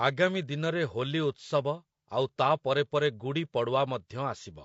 ଆଗାମୀ ଦିନରେ ହୋଲି ଉତ୍ସବ ଆଉ ତା' ପରେ ପରେ ଗୁଡ଼ି ପଡ଼ୱା ମଧ୍ୟ ଆସିବ ।